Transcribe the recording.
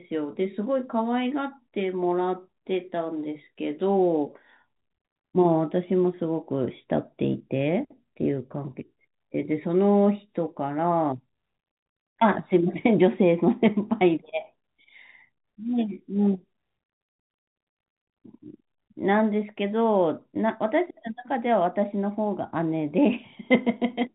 すよ。で、すごい可愛がってもらってたんですけど、まあ私もすごく慕っていてっていう関係で、で、その人から、あ、すいません、女性の先輩で。ねうん、なんですけど、な、私の中では私の方が姉で